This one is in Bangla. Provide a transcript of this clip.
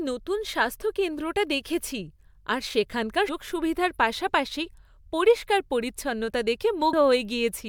নতুন স্বাস্থ্যকেন্দ্রটা দেখেছি আর সেখানকার সুযোগ সুবিধার পাশাপাশি পরিষ্কার পরিচ্ছন্নতা দেখে মুগ্ধ হয়ে গিয়েছি।